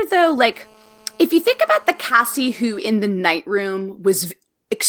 though, like, if you think about the Cassie who in the night room was